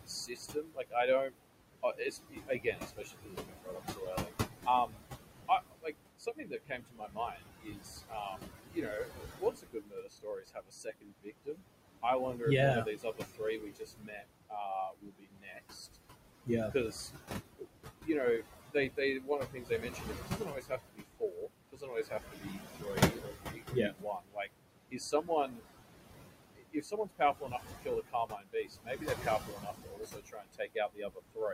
system. Like I don't. Uh, it's again, especially because it's been brought up so early. Um, I like something that came to my mind is um, you know, uh, lots of good murder stories have a second victim. I wonder yeah. if one of these other three we just met uh will be next. Yeah, because uh, you know they they one of the things they mention is it doesn't always have to be four. It doesn't always have to be three, or it can yeah. be one. Like is someone if someone's powerful enough to kill the Carmine Beast, maybe they're powerful enough to also try and take out the other three